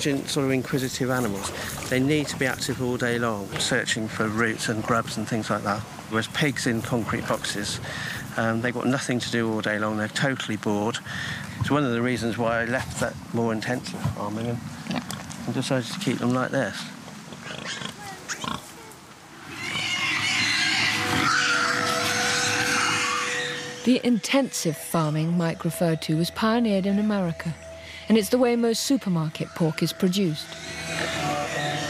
sort of inquisitive animals. They need to be active all day long, searching for roots and grubs and things like that whereas pigs in concrete boxes, um, they've got nothing to do all day long. They're totally bored. It's one of the reasons why I left that more intensive farming and, and decided to keep them like this. The intensive farming Mike referred to was pioneered in America, and it's the way most supermarket pork is produced.